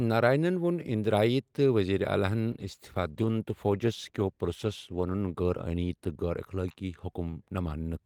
نارائنن وون اندرایہ تہٕ وزیر اعلیٰ ہن استعفیٰ دِیوٗن تہٕ فوجس كِہو پٗلسس وونٗن غیر آئینی تہٕ غیر اخلاقی حکم نہٕ ماننہٕ